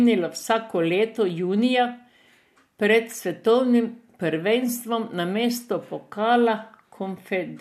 vsako leto junija pred svetovnim prvenstvom namesto Pokala